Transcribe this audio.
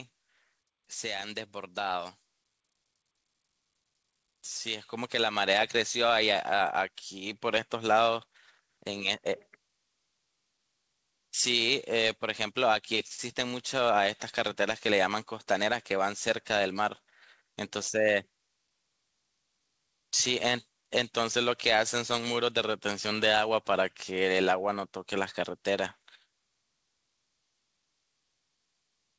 se han desbordado. Sí, es como que la marea creció ahí a- a- aquí por estos lados. En, e- eh, sí, eh, por ejemplo, aquí existen muchas a estas carreteras que le llaman costaneras que van cerca del mar. Entonces, sí, en- entonces lo que hacen son muros de retención de agua para que el agua no toque las carreteras.